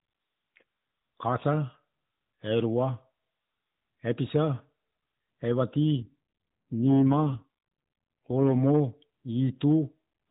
Kasa, erua, episa, evati, nima, olomo, itu,